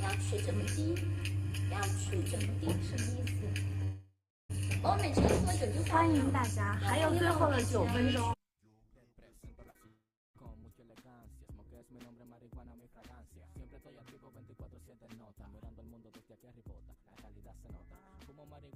要去怎么滴？要去怎么滴？什么意思？我每次一喝酒就胖。欢迎大家，还有最后的九分钟。mi nombre, es marihuana, mi fragancia. Siempre estoy activo 24-7 nota. Mirando el mundo desde aquí arribota, la calidad se nota. Fumo marihuana